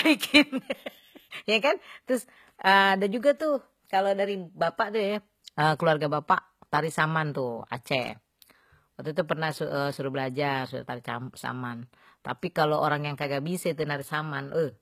tebalikin ya kan ada juga tuh kalau dari bapak tuh keluarga bapak tari saman tuh aceh waktu itu pernah suruh belajar suruh tari saman tapi kalau orang yang kagak bise nari saman